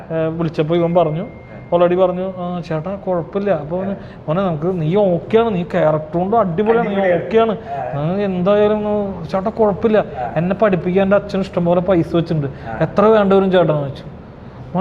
വിളിച്ചപ്പോൾ ഇവൻ പറഞ്ഞു ഓൾറെഡി പറഞ്ഞു ചേട്ടാ കുഴപ്പമില്ല അപ്പൊ മോനെ നമുക്ക് നീ ഓക്കെയാണ് നീ കയറട്ടുകൊണ്ട് അടിപൊളിയാണ് നീ ഓക്കെയാണ് എന്തായാലും ചേട്ടാ കുഴപ്പമില്ല എന്നെ പഠിപ്പിക്കാൻ എൻ്റെ അച്ഛൻ ഇഷ്ടംപോലെ പൈസ വെച്ചിട്ടുണ്ട് എത്ര വേണ്ടവരും ചേട്ടാന്ന് വെച്ചു മോനെ